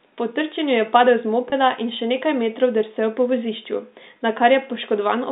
Po trčenju je padel z mopeda in še nekaj metrov drsel po vozišču, nakar je poškodovan